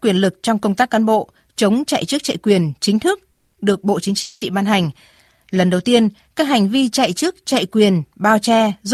quyền lực trong công tác cán bộ, chống chạy chức chạy quyền chính thức được Bộ Chính trị ban hành. Lần đầu tiên, các hành vi chạy chức, chạy quyền, bao che, dung